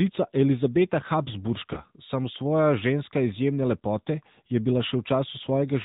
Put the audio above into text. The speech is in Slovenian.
Elizabeta Habsburška, samosvoja ženska izjemne lepote, je bila še v času svojega